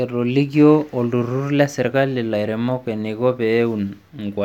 Etolikio olturur le serkali lairemok eneiko pee eun